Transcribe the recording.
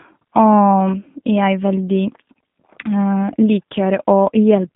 Og jeg veldig liker å hjelpe